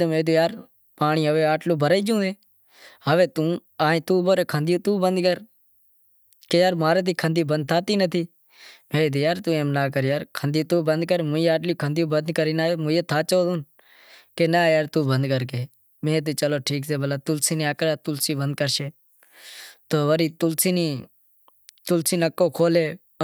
پانڑی آتلو بھری لاشو ہوے کھندھی توں بند کر ہوں تھاچو تو کہے ناں توں بند کر، میں تلشی نیں ہاکریو